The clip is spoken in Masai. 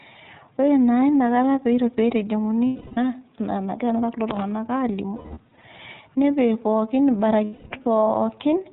ore naa enakata pee eitijinguni ena nagira kulo tung'ana alimu nepiki mbarakinot pookin